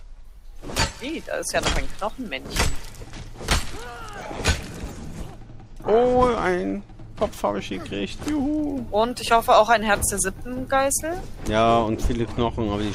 Hey, da ist ja noch ein Knochenmännchen. Oh, ein Kopf habe ich gekriegt. Juhu. Und ich hoffe auch ein Herz der siebten Geißel. Ja, und viele Knochen, aber die